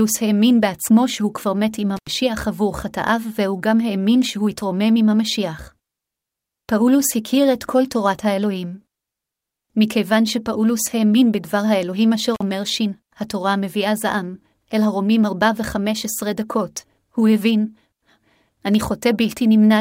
האמין בעצמו שהוא כבר מת עם המשיח עבור חטאיו, והוא גם האמין שהוא התרומם עם המשיח. פאולוס הכיר את כל תורת האלוהים. מכיוון שפאולוס האמין בדבר האלוהים אשר אומר שין, התורה מביאה זעם, אל הרומים ארבע וחמש עשרה דקות, הוא הבין, אני חוטא בלתי נמנע